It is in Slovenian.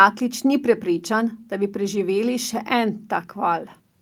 Jaklič ni prepričan, da bi preživeli še en tak val.